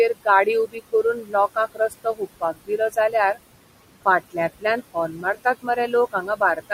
गाडी उबी करून लोकांक रस्तो हुंपपाक दिलो जाल्यार फाटल्यांतल्यान हॉर्न मारतात मरे लोक हांगां भारतांत.